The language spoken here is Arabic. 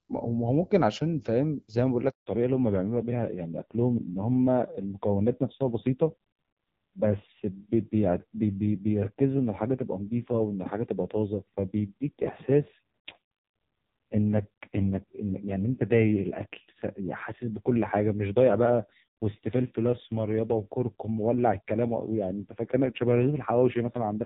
ما هو ما هو ممكن عشان فاهم زي ما بقول لك الطريقة اللي هم بيعملوها بيها يعني أكلهم إن هم المكونات نفسها بسيطة بس بي بي بي بي- بيركزوا إن الحاجة تبقى نظيفة وإن الحاجة تبقى طازة فبيديك إحساس انك انك إن يعني انت ضايق الاكل س- يعني حاسس بكل حاجه مش ضايع بقى وسط فلفل اسمر يابا وكركم وولع الكلام و- ويعني انت فاكر شبه رغيف الحواوشي مثلا عندنا